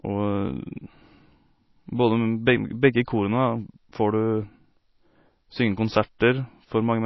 Og både m begg begge korene, da, får du synge konserter for mange